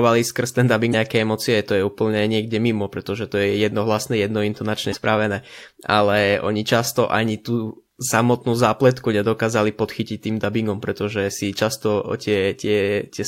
skrz ten dubbing nějaké emocie, to je úplně někde mimo, protože to je jednohlasné, jednointonačně spravené, ale oni často ani tu samotnú zápletku nedokázali podchytiť tým dubbingom, pretože si často tie, tie, tie